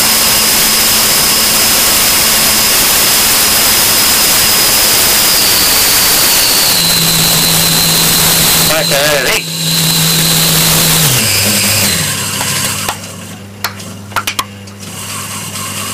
pas intérêt à rien.